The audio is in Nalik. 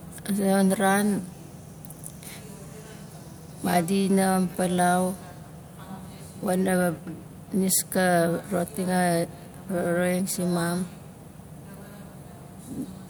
a zonon ran madi haxam palau wana nis ka roting a ruruing simam